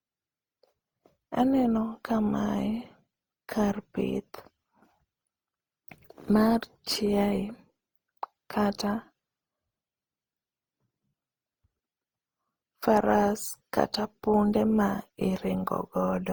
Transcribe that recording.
aneno ka mae kar pith mar chiae kata faras kata punde ma iringo godo